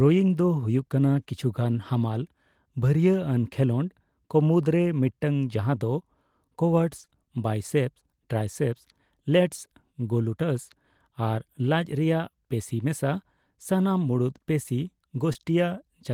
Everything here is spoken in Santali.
ᱨᱳᱭᱤᱝ ᱫᱚ ᱦᱩᱭᱩᱜ ᱠᱟᱱᱟ ᱠᱤᱪᱷᱩ ᱜᱟᱱ ᱦᱟᱢᱟᱞ ᱵᱷᱟᱹᱨᱤᱭᱟᱹ ᱟᱱ ᱠᱷᱮᱞᱳᱰ ᱠᱚ ᱢᱩᱫᱽᱨᱮ ᱢᱤᱫᱴᱟᱝ ᱡᱟᱦᱟᱸ ᱫᱚ quads, biceps, triceps, lats, glutes ᱟᱨ ᱞᱟᱡ ᱨᱮᱭᱟᱜ ᱯᱮᱥᱤ ᱢᱮᱥᱟ ᱥᱟᱱᱟᱢ ᱢᱩᱲᱩᱫ ᱯᱮᱥᱤ ᱜᱳᱥᱴᱤᱭᱟᱜ